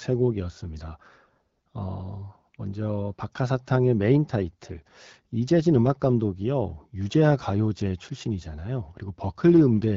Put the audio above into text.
세 곡이었습니다. 어, 먼저 박하사탕의 메인 타이틀 이재진 음악 감독이요 유재하 가요제 출신이잖아요. 그리고 버클리